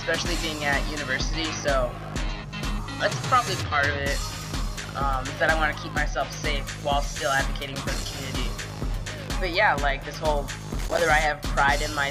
especially being at university. So that's probably part of it. Um, that I want to keep myself safe while still advocating for the community. But yeah, like this whole whether I have pride in